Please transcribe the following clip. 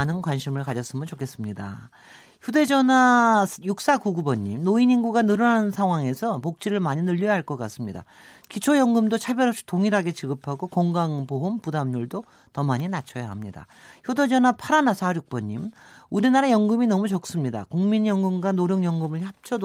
많은 관심을 가졌으면 좋겠습니다. 휴대전화 6499번님, 노인 인구가 늘어나는 상황에서 복지를 많이 늘려야 할 것 같습니다. 기초연금도 차별 없이 동일하게 지급하고 건강보험 부담률도 더 많이 낮춰야 합니다. 휴대전화 8 1 46번님, 우리나라 연금이 너무 적습니다. 국민연금과 노령연금을 합쳐도